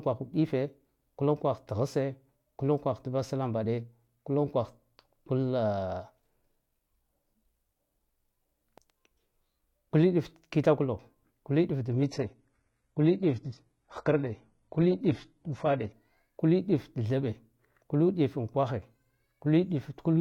unkwakh d uɗife kul unkwath d taghasse, kul unkwakhad vaslambaɗe, kul unkwakh, kulla kul uɗif kitakulo ku uɗif d ufade kul uɗif thaɓɓe kul uɗif unkwaghe, kul uɗif kul